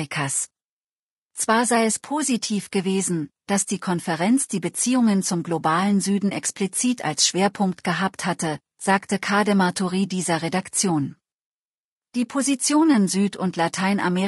Zwar sei es positiv gewesen, dass die Konferenz die Beziehungen zum globalen Süden explizit als Schwerpunkt gehabt hatte, sagte Kademar dieser Redaktion. Die Positionen Süd- und Lateinamerikas